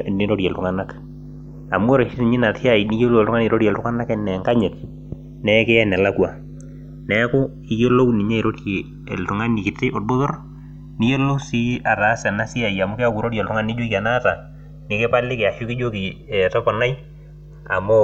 enirorie iltung'anak. Amu ore oshi siininye ina siai niyiolou oltung'ani airorie iltung'anak enaa enkanyit nekiya enelakwa. Neeku iyiolou ninye airorie oltung'ani kiti, orbotorr niyiolou sii ataasa ena siai amu keeku ore oltung'ani nijoki ena aata, nikijoki toponai ashu